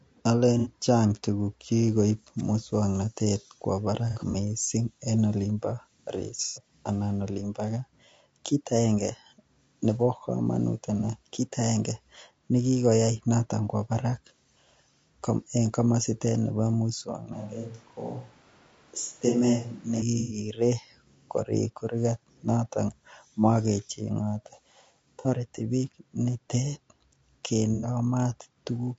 Alen chang tuguk chekikoip muswoknotet kwo barak missing en olimpo reseve ana olimpo gaa kit aenge nebo komonut anan kit aenge nekikoyai noton kwo barak ko en komositet nibo muswoknotet koo sitimet nekikiree korik kurgat noton mokecheng'ote, tpreti biik nitet kendoo maat tuguk